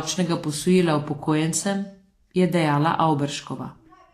davčnega posojila upokojencem, je dejala Avberškova.